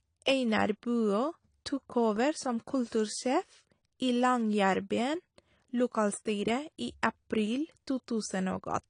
Einar Buø tok over som kultursjef i Longyearbyen lokalstyre i april 2008.